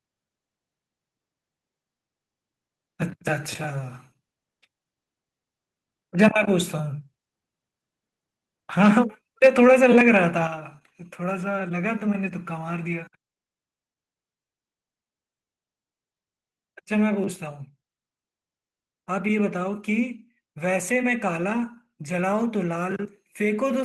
अच्छा अच्छा जब मैं पूछता हूँ हाँ हाँ, मुझे थोड़ा सा लग रहा था थोड़ा सा लगा तो मैंने तुक्का मार दिया अच्छा मैं पूछता हूँ आप ये बताओ कि वैसे मैं काला जलाओ तो लाल फेंको तो